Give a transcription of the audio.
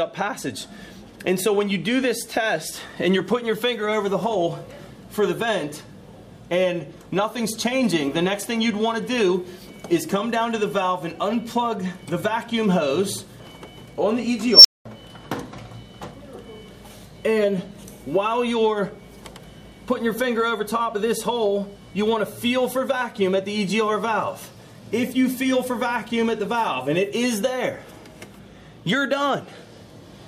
up passage. And so when you do this test and you're putting your finger over the hole for the vent and nothing's changing, the next thing you'd want to do is come down to the valve and unplug the vacuum hose on the EGR and while you're putting your finger over top of this hole, you want to feel for vacuum at the EGR valve if you feel for vacuum at the valve, and it is there, you're done.